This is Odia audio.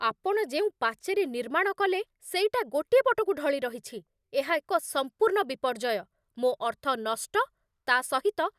ଆପଣ ଯେଉଁ ପାଚେରୀ ନିର୍ମାଣ କଲେ, ସେଇଟା ଗୋଟିଏ ପଟକୁ ଢଳିରହିଛି, ଏହା ଏକ ସମ୍ପୂର୍ଣ୍ଣ ବିପର୍ଯ୍ୟୟ, ମୋ ଅର୍ଥ ନଷ୍ଟ, ତା' ସହିତ